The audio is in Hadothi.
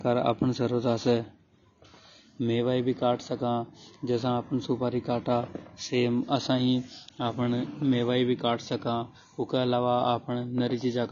से आफ़न सरोता मेवा ये भी काट सका। जसा आफ़न सुपारी ये काटा सेम मेवा ये भी काट सका। ऊके अलावा आफ़न नरी चीजा